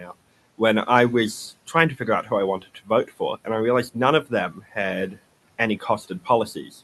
now, when I was trying to figure out who I wanted to vote for, and I realized none of them had any costed policies,